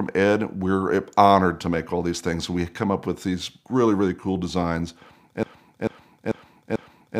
Ed. We're honored to make all these things. We come up with these really, really cool designs. And his